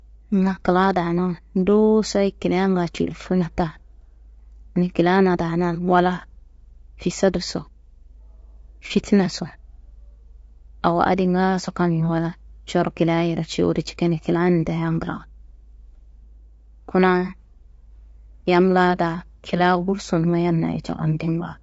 na kla daana nduwusoyi kilianga cilifuna ta, ni kilia na daana wala fisaduso, fitinaso awo adi ngaaso kammi wala coro kiliayero cuwudu cikini kilandea nglawo. Kuna yam laa daa kilia gursun mayannaye cawandin baa,